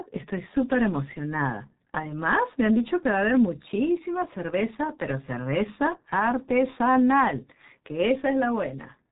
estoy súper emocionada. Además, me han dicho que va a haber muchísima cerveza, pero cerveza artesanal, que esa es la buena.